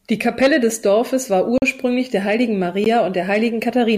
Die Kapelle des Dorfes war ursprünglich der heiligen Maria und der heiligen Katharina